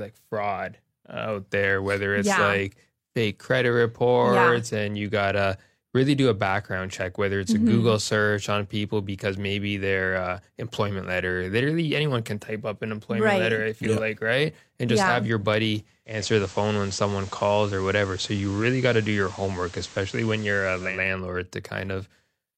like fraud out there, whether it's yeah. like fake credit reports yeah. and you gotta really do a background check, whether it's a mm-hmm. Google search on people because maybe their uh, employment letter, literally anyone can type up an employment right. letter, if you yeah. like, right? And just yeah. have your buddy answer the phone when someone calls or whatever. So you really got to do your homework, especially when you're a landlord to kind of,